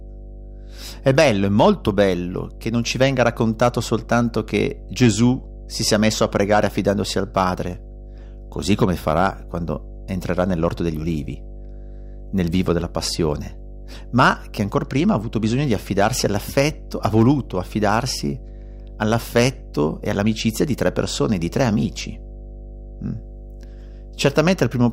È bello, è molto bello che non ci venga raccontato soltanto che Gesù si sia messo a pregare affidandosi al Padre, così come farà quando entrerà nell'orto degli ulivi, nel vivo della passione, ma che ancora prima ha avuto bisogno di affidarsi all'affetto, ha voluto affidarsi all'affetto e all'amicizia di tre persone, di tre amici. Mm. Certamente al primo